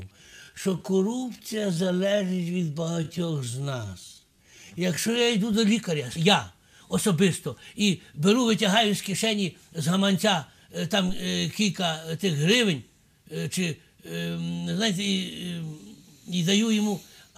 що корупція залежить від багатьох з нас. Якщо я йду до лікаря, я особисто і беру, витягаю з кишені з гаманця е, там е, кілька е, тих гривень, чи знаєте, і, і даю йому.